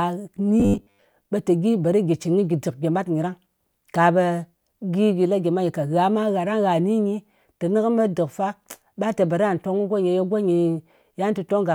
ni ɓe te, gyi, beri gyi cɨn ko gyɨ dɨk gyemat nyɨ ɗang, ka ɓe gyi, gyi la gyemat nyɨ ka. Gha ma kaɗang gha ni nyi, teni kɨ met dɨk fa, ɓa te bera tong kɨ go nyɨ, ye go nyɨ ya tutung gak